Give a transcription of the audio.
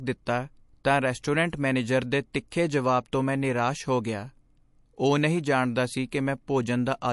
ਦਿੱਤਾ ਤਾਂ restaurant manager ਦੇ ਤਿੱਖੇ ਜਵਾਬ ਤੋਂ ਮੈਂ ਨਿਰਾਸ਼ ਹੋ ਗਿਆ। ਉਹ ਨਹੀਂ ਜਾਣਦਾ ਸੀ ਕਿ ਮੈਂ ਭੋਜਨ ਦਾ